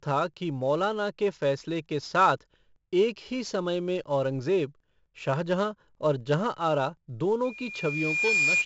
था कि मौलाना के फैसले के साथ, एक ही समय में औरंगजेब, शाहजहां और जहांआरा दोनों की छवियों को नष्ट